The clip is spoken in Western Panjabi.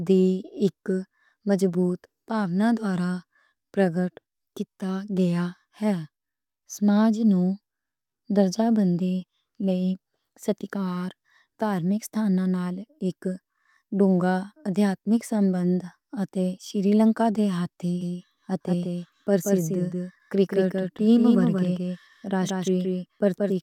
دی ایک مضبوط بھاونا دوارہ پرگٹ کیتا گیا ہے۔ سمجھ نوں درجابندی، ستکار، دھارمک ستھاناں نال اک ڈونگا ادھیاتمک سمبندھ، اتے سری لنکا دے ہاتھی اتے پرسدھ کرکٹ ٹیم ورگے راشٹری پرتیکاں